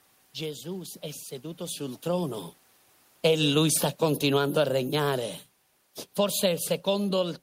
Gesù è seduto sul trono e lui sta continuando a regnare. Forse secondo